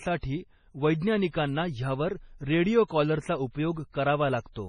वैज्ञानिकांना ह्यावर रेडियो कॉलरचा उपयोग करावा लागतो.